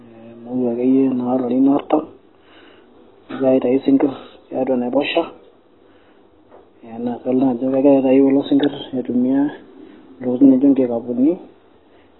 naata akeyie larin artham, egira aitau sinkir tiatua enaiposha na kegira naa aitau kulo singir aitumia ntokitin naijo kikapuni